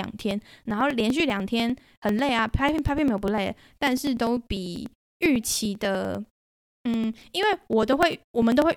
天，然后连续两天很累啊，拍片拍片没有不累，但是都比预期的，嗯，因为我都会我们都会